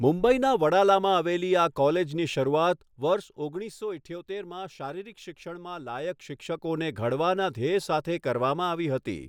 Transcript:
મુંબઈના વડાલામાં આવેલી આ કોલેજની શરૂઆત વર્ષ ઓગણીસો ઈઠ્યોતેરમાં શારીરિક શિક્ષણમાં લાયક શિક્ષકોને ઘડવાના ધ્યેય સાથે કરવામાં આવી હતી.